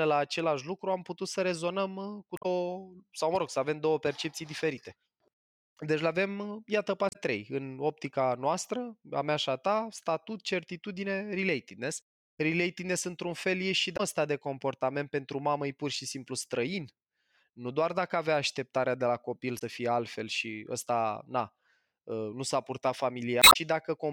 la același lucru am putut să rezonăm uh, cu două, sau mă rog, să avem două percepții diferite. Deci le avem, uh, iată, pastea trei, în optica noastră, a mea și a ta, statut, certitudine, relatedness. Relatedness, într-un fel, e și ăsta de comportament pentru mamă e pur și simplu străin, nu doar dacă avea așteptarea de la copil să fie altfel și ăsta, na, uh, nu s-a purtat familiar, și dacă